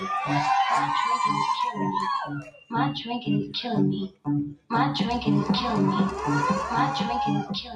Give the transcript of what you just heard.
My drinking is killing me. My drinking is killing me. My drinking is killing me. My drinking is killing